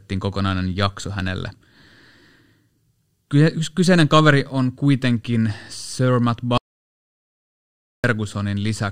kokonainen jakso hänelle. Kyseinen kaveri on kuitenkin Sir Matt Fergusonin